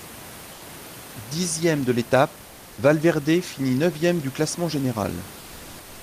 Dixième de l'étape, Valverde finit neuvième du classement général.